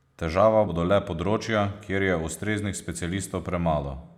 Težava bodo le področja, kjer je ustreznih specialistov premalo.